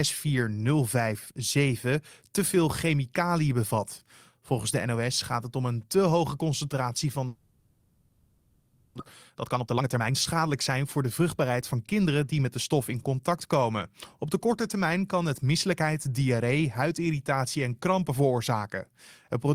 64057 te veel chemicaliën bevat. Volgens de NOS gaat het om een te hoge concentratie van Dat kan op de lange termijn schadelijk zijn voor de vruchtbaarheid van kinderen die met de stof in contact komen. Op de korte termijn kan het misselijkheid, diarree, huidirritatie en krampen veroorzaken. Het